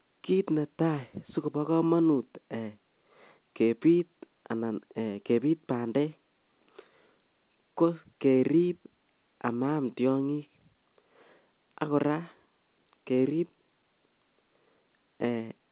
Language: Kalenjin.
Kit netai sikobo komonut kebit ee bandek ko kerib amaam tiongik ak koraa kerib ee